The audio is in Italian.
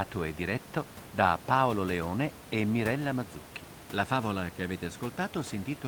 e diretto da Paolo Leone e Mirella Mazzucchi. La favola che avete ascoltato si intitola